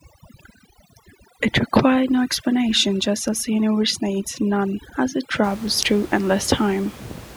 It required no explanation, just as the universe needs none as it travels through endless time.